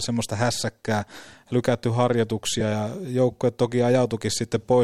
semmoista hässäkkää, lykätty harjoituksia ja joukkue toki ajautukin sitten pois